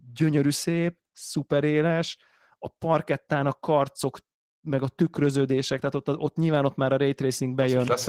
gyönyörű szép, szuper éles, a parkettán a karcok meg a tükröződések, tehát ott, ott nyilván ott már a ray tracing bejön. Ezt leszedem